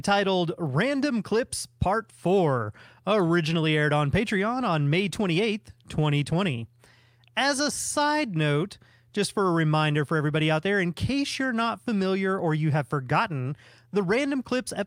titled Random Clips Part 4, originally aired on Patreon on May 28th, 2020. As a side note, just for a reminder for everybody out there, in case you're not familiar or you have forgotten, the Random Clips